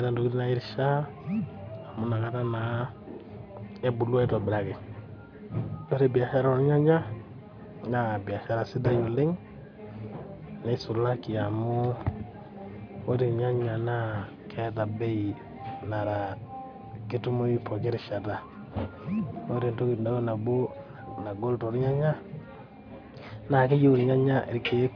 ntokitin nairishiaa amu inakata naa ebulu aitobiraki . Ore biashara ornyanya naa biashara sidai oleng neisulaki amu ore irnyanya naa keeta bei nara ketumoyu poki rishata , ore enkilo nabo tookulo nyanya naa keyieu irnyanya irkiek